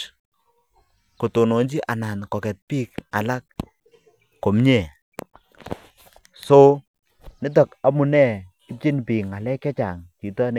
chik